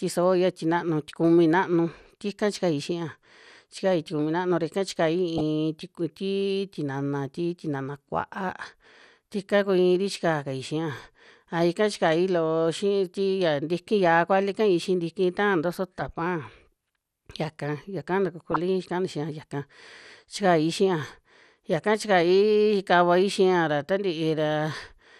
sebolla sti na nu stikumi na nu sti ka chi kai xi'a chi kai stikumi na nu ra ika chi kai, ii ku sti. Sti na na sti stina na kua'a sti ka ku ii ri chi ka kai xi'a. A chi kai loo xi sti ya ntiki ya kúa li kai xi ntiki ta ntoso sa ta pa, ya ka ya ka na ko ko lin xa ka na xi'a ya ka, chi kai xi'a ya ka chi kaii ka va i xi'a ra ta nti'i ra,